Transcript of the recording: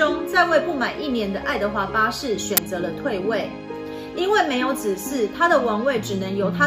终，在位不满一年的爱德华八世选择了退位，因为没有子嗣，他的王位只能由他